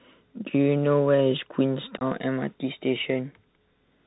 do you know where is Queenstown M R T Station